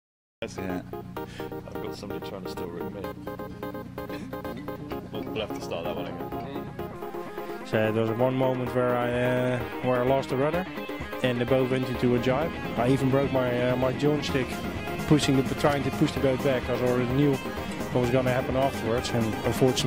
person. Yeah. I've got somebody trying to steal room me. We'll, we'll have to start that one again. So there was one moment where I uh, where I lost the rudder and the boat went into a jibe. I even broke my uh, my joint stick pushing, the, trying to push the boat back. I already knew what was going to happen afterwards, and unfortunately,